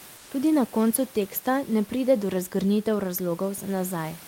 Tudi na koncu teksta ne pride do razgrnitev razlogov za nazaj.